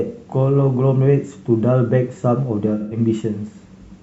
that conglomerates to dial back some of their ambitions